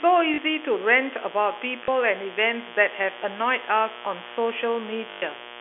so easy to rant about people and events that have annoyed us on social media